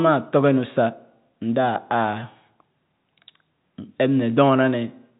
maa tɔrge nu sa m da ãã m ɛp ne dona nee